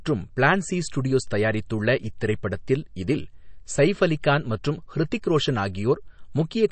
மற்றும் Plan C Studios தயாரித்துள்ள இத்திரைப்படத்தில் இதில் சயிஃப் அலி கான் மற்றும் ஹிருத்திக் ரோஷன் ஆகியோர் முக்கிய